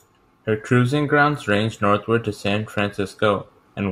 Her cruising grounds ranged northward to San Francisco and